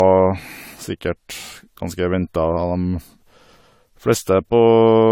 var sikkert ganske venta av dem fleste på